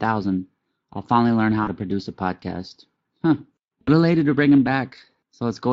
1000, I'll finally learn how to produce a podcast. Huh. elated to bring him back. So let's go